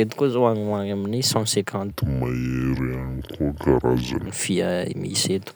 eto koa zao agny ho agny amin'ny cent cinquante mahery agny koa karazan'ny fia misy eto.